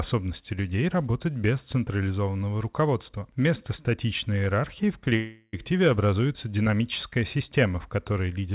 способности людей работать без централизованного руководства. Вместо статичной иерархии в коллективе образуется динамическая система, в которой лидерами